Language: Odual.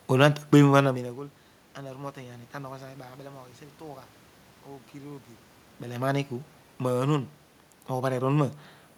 rookeuyg ana rou motenjoni tahogholic zuh roobasharniga arochertoghi esstangha ogir ogiv, meleraona meinory obercer owupa